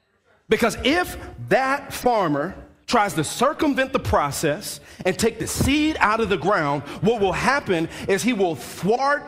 Because if that farmer tries to circumvent the process and take the seed out of the ground, what will happen is he will thwart